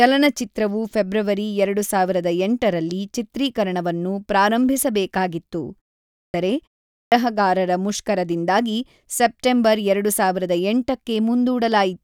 ಚಲನಚಿತ್ರವು ಫೆಬ್ರವರಿ ಎರಡು ಸಾವಿರದ ಎಂಟರಲ್ಲಿ ಚಿತ್ರೀಕರಣವನ್ನು ಪ್ರಾರಂಭಿಸಬೇಕಾಗಿತ್ತು ಆದರೆ ಬರಹಗಾರರ ಮುಷ್ಕರದಿಂದಾಗಿ, ಸೆಪ್ಟೆಂಬರ್ ಎರಡು ಸಾವಿರದ ಎಂಟಕ್ಕೆ ಮುಂದೂಡಲಾಯಿತು.